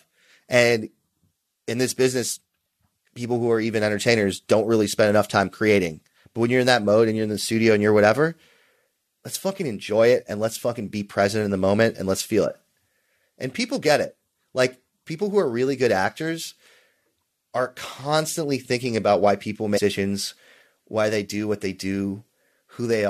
And in this business people who are even entertainers don't really spend enough time creating but when you're in that mode and you're in the studio and you're whatever, let's fucking enjoy it and let's fucking be present in the moment and let's feel it. And people get it. Like people who are really good actors are constantly thinking about why people make decisions, why they do what they do, who they